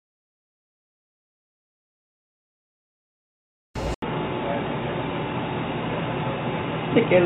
Look at